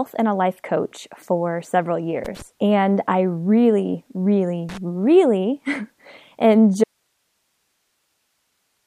and a life coach for several years. And I really, really, really enjoy transform